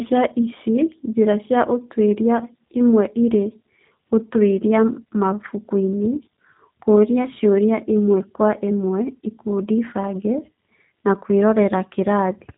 cia ici, njĩra cia ũtũĩria imwe irĩ gũtuĩria mabukuinĩ, kũũria ciũria ĩmwe kwa ĩmwe, ikundi bange, na kũĩrorera kĩrathi.